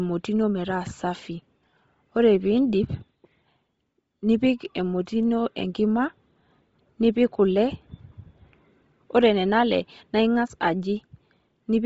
emoti inoo meeta safi. Ore pidip nipik emoti ino enkima, nipik kule ore nena ale ning'as aji nipik